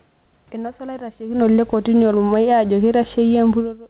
Einosa laiteshikinok le kotini olmumai aajo keitasheyie emputoto e